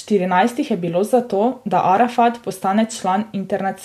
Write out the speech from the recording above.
Štirinajst jih je bilo za to, da Arafat postane član